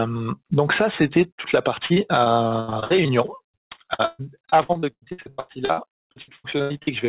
Euh, donc ça, c'était toute la partie réunion. avant de quitter cette partie-là, petite fonctionnalité que je ne vais